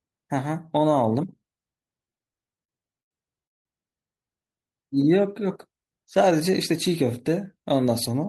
Aha, onu aldım. Yok yok. Sadece işte çiğ köfte ondan sonra